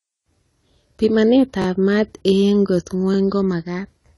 Pimanet ab maat en got ngweny ko magat.